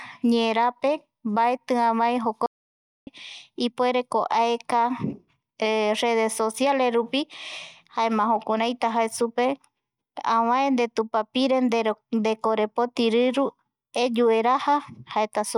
ñeerape mbaeti avae jokope, ipuereko aeka redes sociales rupi jaema jukuraita jae supe avae ndetupapire ndekorepotiriru eyu eraja jaeta